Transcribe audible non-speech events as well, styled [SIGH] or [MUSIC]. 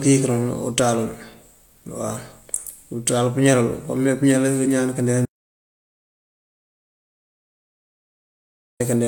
këyinkërinú uţaalol. [HESITATION] uţaalu pëñalul umeene pëñal iñaan ninkan ndeelanin ninkan